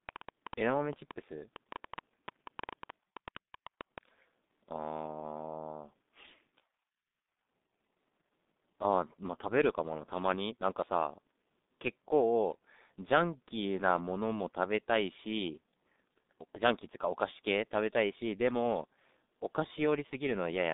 枝豆チップスあー。あー、まあ、食べるかもな、たまに。なんかさ、結構ジャンキーなものも食べたいしジャンキーっていうかお菓子系食べたいしでもお菓子寄りすぎるのは嫌や